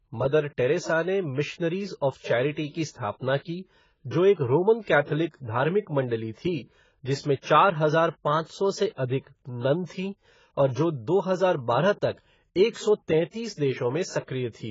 mother Teresa ने Missionaries of Charity की स्थापना की, जो एक रोमन कैथोलिक धार्मिक मण्डली थी जिसमें चार हजार पाँच सौ से अधिक नन थीं और जो दो हजार बारह तक एक सौ तैंतीस देशों में सक्रिय